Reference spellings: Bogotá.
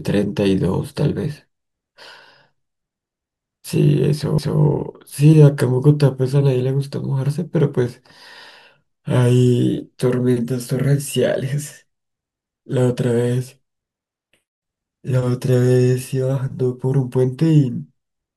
32, tal vez. Sí, eso, sí, acá en Bogotá pues a nadie le gusta mojarse, pero pues... Hay tormentas torrenciales. La otra vez, la otra vez iba bajando por un puente y